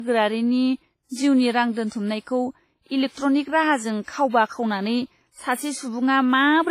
नोगोरारिनि जिउनि रां दोनथुमनायखौ इलेक्ट्रनिक राहाजों खावबा खावनानै सासे सुबुङा माब्रै